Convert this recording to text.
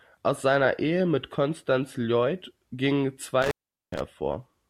Aus seiner Ehe mit Constance Lloyd gingen zwei hervor.